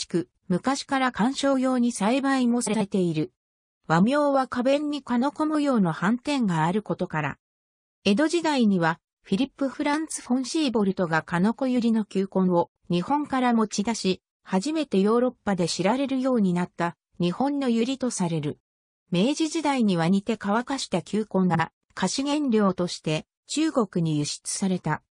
く、昔から観賞用に栽培もされている。和名は花弁にカノコ模様の斑点があることから。江戸時代には、フィリップ・フランツ・フォン・シーボルトがカノコユリの球根を日本から持ち出し、初めてヨーロッパで知られるようになった日本のユリとされる。明治時代には煮て乾かした球根が菓子原料として中国に輸出された。